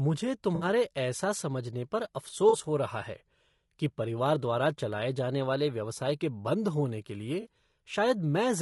मुझे तुम्हारे ऐसा समझने पर अफसोस हो रहा है कि परिवार द्वारा चलाए जाने वाले व्यवसाय के बंद होने के लिए शायद मैं